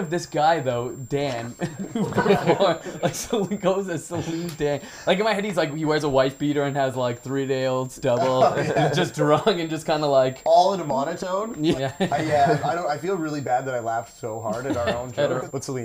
of this guy, though, Dan, like, so goes as Celine Dan. Like, in my head, he's like, he wears a wife beater and has like three day old stubble. Oh, yeah. just drunk and just kind of like. All in a monotone? Yeah. Like, I, yeah. I, don't, I feel really bad that I laughed so hard at our own joke. but Celine